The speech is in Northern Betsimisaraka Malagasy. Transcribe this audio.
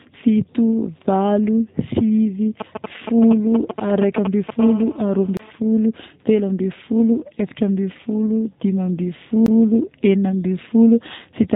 fito, valo, sivy, folo, araikambofolo, aroambofolo, teloambifolo, eframbifolo, dimambifolo, agninambefolo,